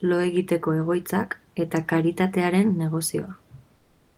lo egiteko egoitzak eta karitatearen negozioa.